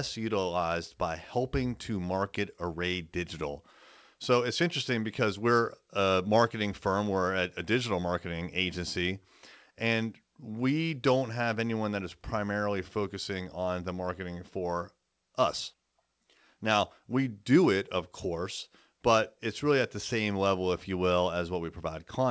utilized by helping to market Array Digital. So it's interesting because we're a marketing firm, we're a, a digital marketing agency, and we don't have anyone that is primarily focusing on the marketing for us. Now, we do it, of course, but it's really at the same level, if you will, as what we provide